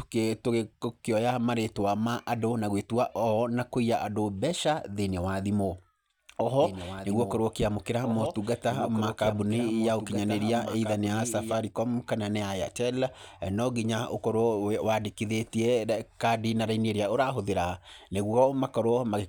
tũkĩoya marĩtwa ma andũ na gwĩtua oo na kũiya andũ mbeca thĩinĩ wa thimũ. O ho nĩ gũkorwo ũkĩamũkĩra motungata ma kambuni ya ũkinyanĩria, either nĩ ya Safaricom kana nĩ ya Airtel, no nginya ũkorwo wandĩkithĩtie kandi na raini ĩrĩa ũrahũthĩra nĩguo makorwo